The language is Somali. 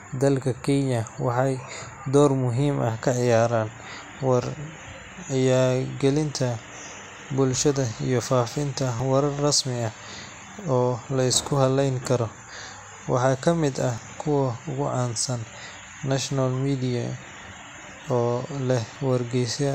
dalka Kenya waxay door muhiim ah ka ciyaaraan wacyigelinta bulshada iyo faafinta warar rasmi ah oo la isku halleyn karo. Waxaa ka mid ah kuwa ugu caansan Nation Media Group, oo leh wargeysyada